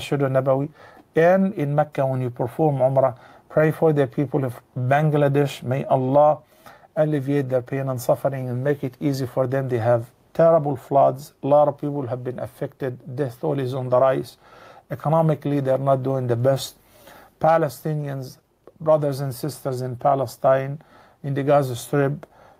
Masjid Nabawi, and in Mecca when you perform Umrah. Pray for the people of Bangladesh. May Allah alleviate their pain and suffering and make it easy for them. They have terrible floods. A lot of people have been affected. Death toll is on the rise. Economically, they're not doing the best. Palestinians, brothers and sisters in Palestine, in the Gaza Strip,